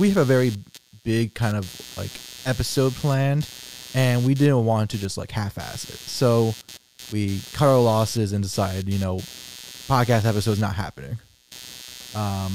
we have a very big kind of like episode planned and we didn't want to just like half ass it. So we cut our losses and decided, you know, podcast episode's not happening. Um,